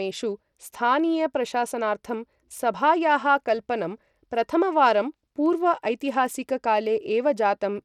ग्रामेषु, स्थानीय प्रशासनार्थं, सभायाः कल्पनं प्रथमवारं पूर्व ऐतिहासिक काले एव जातम्